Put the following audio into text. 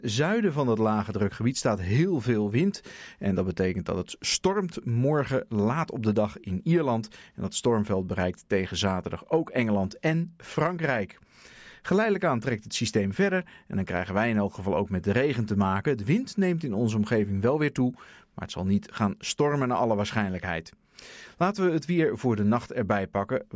zuiden van dat lage drukgebied staat heel veel wind. En dat betekent dat het stormt morgen laat op de dag in Ierland. En dat stormveld bereikt tegen zaterdag ook Engeland en Frankrijk. Geleidelijk aan trekt het systeem verder en dan krijgen wij in elk geval ook met de regen te maken. De wind neemt in onze omgeving wel weer toe, maar het zal niet gaan stormen naar alle waarschijnlijkheid. Laten we het weer voor de nacht erbij pakken,